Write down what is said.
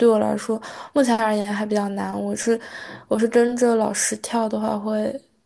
对我来说，目前而言还比较难。我是，我是跟着老师跳的话会，